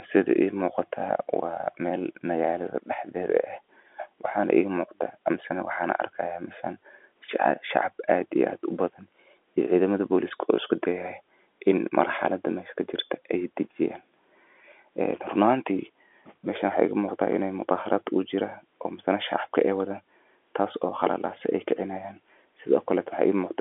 sida ay muuqata waa meel magaalada dhexdeeda ah. Waxaan ayay muuqata amin sana waxaana arkaya mifan shacab caadi aad u badan iyo cidi madabaalliso isku dayaya in maraxaada danbeyska jirta ay dib jeedin. Runaantii, meshani waxay muuqata inay mudaharaad u jira oo masana shaaca ka ewadan taas oo khalo laase ay ka cinayaan. Sidoo kale waxay muuqata